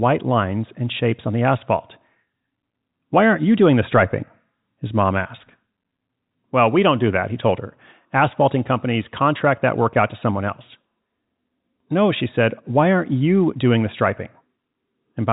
white lines and shapes on the asphalt. Why aren't you doing the striping? His mom asked. Well, we don't do that, he told her. Asphalting companies contract that work out to someone else. No, she said, why aren't you doing the striping? And by